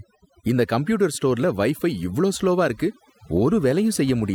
இந்த கம்ப்யூட்டர் ஸ்டோர்ல வைஃபை இவ்ளோ ஸ்லோவா இருக்கு. ஒரு வேலையும் செய்ய